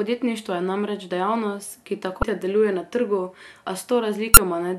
podjetništvo je namreč dejavnost, ki tako podjetja deluje na trgu, a s to razliko, praviloma ne